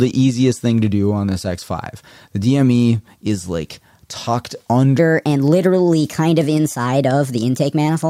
the easiest thing to do on this X5. The DME is like tucked under and literally kind of inside of the intake manifold